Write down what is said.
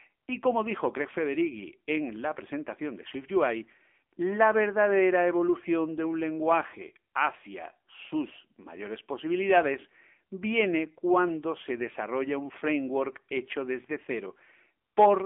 Y como dijo Craig Federighi en la presentación de Swift UI, la verdadera evolución de un lenguaje hacia sus mayores posibilidades viene cuando se desarrolla un framework hecho desde cero por